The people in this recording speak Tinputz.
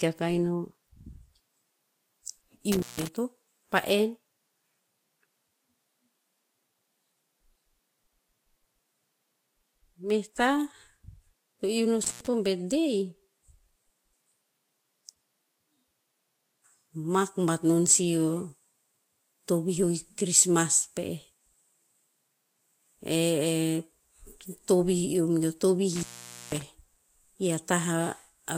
akah ino to pa en. Meh tah, to iu no po birthday, mak bat non si o tovih o chrismas pe eh. E e tovih eom ge o tovih I a tah a